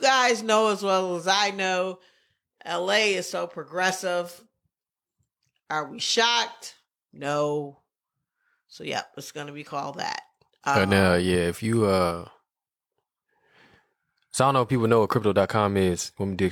guys know as well as I know, LA is so progressive. Are we shocked? No. So yeah, it's gonna be called that. Uh, um, now, yeah, if you uh so I don't know if people know what crypto.com is. Want me to